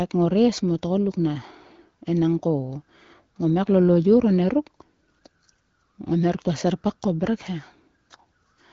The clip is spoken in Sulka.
kaek. ngores mo tgoluk na. Enangko ngome klol o yor onieruk. Ngom her ktua serpak ko mrek he.